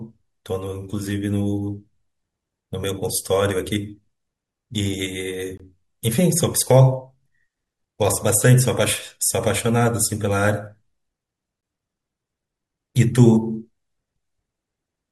estou inclusive no, no meu consultório aqui. E, enfim, sou psicólogo, gosto bastante, sou, apaix- sou apaixonado assim, pela área. E tu?